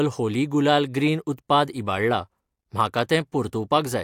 Holi gulal green उत्पाद इबाडला, म्हाका तें परतुवपाक जाय.